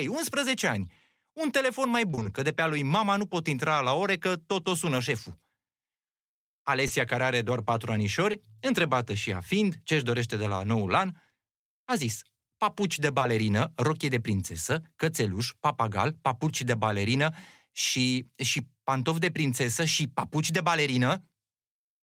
11 ani, un telefon mai bun, că de pe a lui mama nu pot intra la ore că tot o sună șeful. Alesia, care are doar patru anișori, întrebată și ea fiind ce-și dorește de la noul an, a zis – papuci de balerină, rochie de prințesă, cățeluș, papagal, papuci de balerină și, și pantofi de prințesă și papuci de balerină.